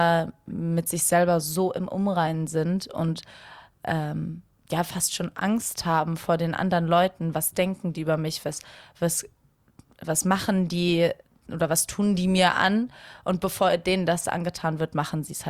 mit sich selber so im Umreinen sind und ähm, ja fast schon Angst haben vor den anderen Leuten. Was denken die über mich? Was, was, was machen die oder was tun die mir an? Und bevor denen das angetan wird, machen sie es